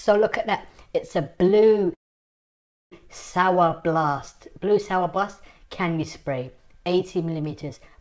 so. Look at that. It's a blue sour blast. Blue sour blast Candy spray? 80 millimeters,